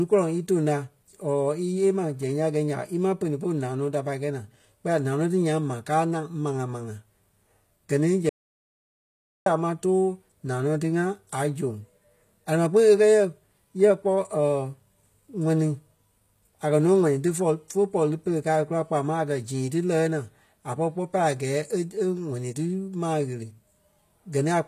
gɔlɔŋ í tôŋ lá or íyee ma zɛŋ ya gɛi nya í maŋ pene polu nanɔ̂ɔ tí a pai kɛi naa. Kpɛɛ la nanɔ̂ɔ tí nyaŋ ma kàa ŋaŋ maŋa-maŋa. Gɛ ni zɛŋ ta í máŋ tóo naŋɔ̂ɔ ti ŋa a zoŋ. A ni ma kpìŋ e kɛ yɛ, yɛ kpɔ́ ŋɔni a kɛ̀ nɔ tí for- fe pɔri ti pere kaa kula kpaa máŋ a kɛ̀ zîi ti lɛɣɛ naa a pɔri kpɔ́ pai a gɛɛ e- e- ŋ̀ɔni tí maa ɣiri. Gɛ ni a